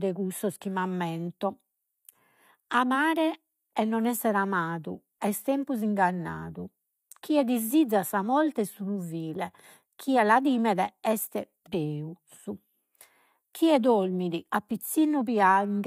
de cussos chi m'ammento. Amare e non essere amadu est tempus ingannadu, chie disizat sa morte est unu vile, chie la timet est peus. Chie drommit a pizzinnu pianghet